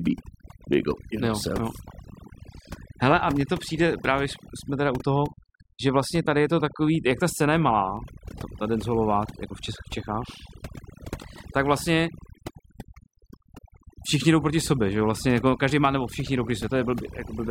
big up no, yourself. Jo, no. jo. Hele, a mně to přijde, právě jsme teda u toho, že vlastně tady je to takový, jak ta scéna je malá, ta denzolová, jako v, Čech, v Čechách, tak vlastně všichni jdou proti sobě, že jo? Vlastně jako každý má, nebo všichni jdou proti sobě, to je blbě, jako blbě